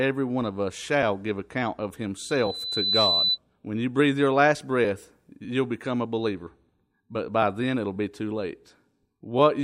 every one of us shall give account of himself to God. When you breathe your last breath, you'll become a believer. But by then, it'll be too late. What